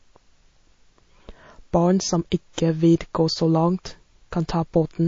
Barn som ikke vil gå så langt, kan ta båten